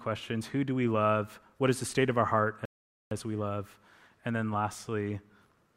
questions who do we love? What is the state of our heart as we love? And then lastly,